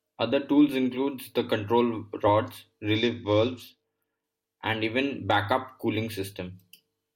Other tools include the control rods, relief valves, and even back up cooling systems.